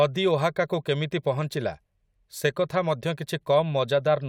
ଖଦି ଓହାକାକୁ କେମିତି ପହଂଚିଲା, ସେ କଥା ମଧ୍ୟ କିଛି କମ ମଜାଦାର